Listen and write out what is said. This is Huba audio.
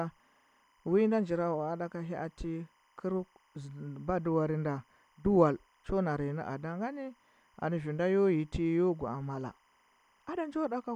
winda jwawawaa ɗa ka hyaati kɚr badawarinda, dual, cho rarnyi nɚada ngani anɚ vinda yo yati yo gwa amala ada njo ɗaka